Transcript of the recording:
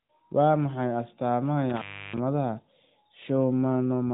Waa maxay astamaha calaamadaha Schwannomatosiga?